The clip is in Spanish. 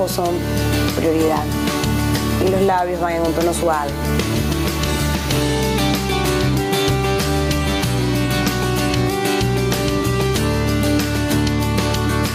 son prioridad y los labios van en un tono suave.